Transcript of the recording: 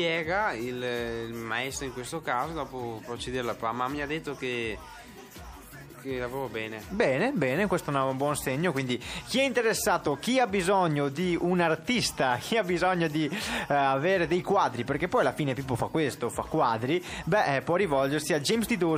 spiega il, il maestro in questo caso, dopo procedere alla... Ma mi ha detto che che lavoro bene. Bene, bene, questo è un buon segno, quindi chi è interessato, chi ha bisogno di un artista, chi ha bisogno di uh, avere dei quadri, perché poi alla fine Pippo fa questo, fa quadri, beh, eh, può rivolgersi a James D. Dawson